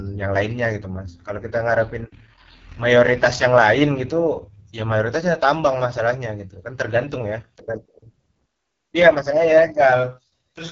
yang lainnya gitu mas kalau kita ngarepin mayoritas yang lain gitu ya mayoritasnya tambang masalahnya gitu kan tergantung ya tergantung. iya masalahnya ya Cal. terus